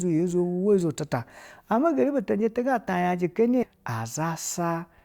zuli yezwi wayo za tida ama tuba cinje tigata yajɛ heri azasa